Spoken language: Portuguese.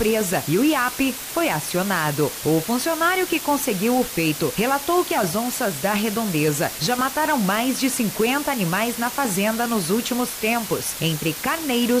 presa e o IAP foi acionado. O funcionário que conseguiu o feito relatou que as onças da redondeza já mataram morreram mais de 50 animais na fazenda nos últimos tempos, entre carneiros